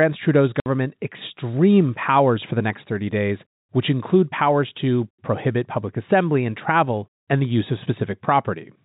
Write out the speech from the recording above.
grants Trudeau's government extreme powers for the next 30 days, which include powers to prohibit public assembly and travel and the use of specific property.